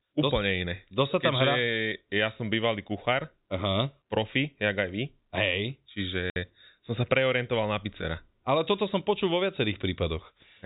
Úplne dos, iné. Dosť sa tam Keďže hrá? ja som bývalý kuchár, Aha. profi, jak aj vy. Hej. Čiže som sa preorientoval na pizzera. Ale toto som počul vo viacerých prípadoch,